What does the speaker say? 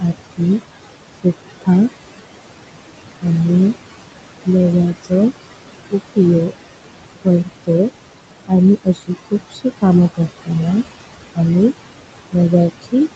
खातिर सुध्दा आम्ही। मेझाचो उपयोग करतो आणी अशी खूपशी कामा। करताना आमका